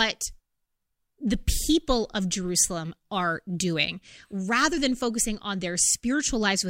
what the people of Jerusalem are doing. Rather than focusing on their spiritual lives